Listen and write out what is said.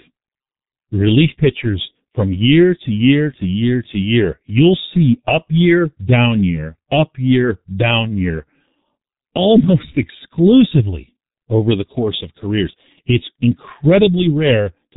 relief pitchers from year to year to year to year, you'll see up year, down year, up year, down year, almost exclusively over the course of careers. It's incredibly rare to